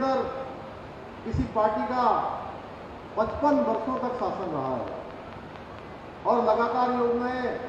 अंदर किसी पार्टी का पचपन वर्षों तक शासन रहा है और लगातार योजनाएं